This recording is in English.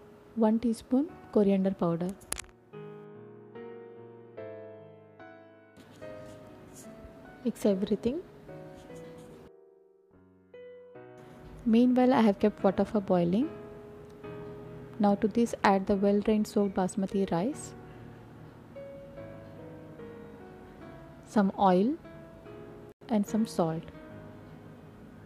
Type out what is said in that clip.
one teaspoon coriander powder. mix everything meanwhile i have kept water for boiling now to this add the well drained soaked basmati rice some oil and some salt